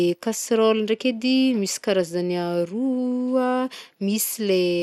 kaseroly ndraiky edy misy karazagny aroa mise le,